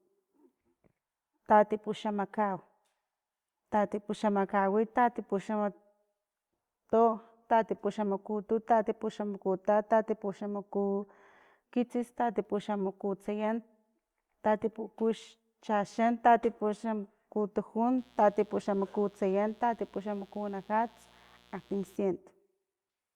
tatipuxamakau, tatipuxamakawit, tatipuxamato, tatipuxamakutut, tatipuxamakutat, tatipuxamakukitsis, tatipuxamakutsayan, tatipuchaxan, tatipuxmkutujun, tatipuxamakutsayan, tatipuxamakunajats, aktimsiento.